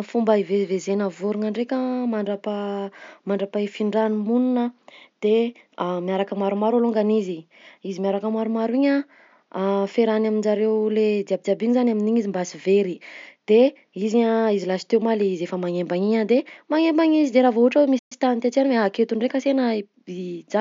Fomba ivezivezana vorogna ndraika mandrapaha- mandrapahifindrany monina de miaraka maromaro alongany izy, izy miaraka maromaro igny a fiarahany aminjareo le jiabijiaby igny zany amin'igny izy mba sy very; de izy a, izy lasteo ma le izy efa magnembana igny a de magnembana izy de raha vao ohatra hoe misy tany tetiany aketo ndraika asena i- hijanona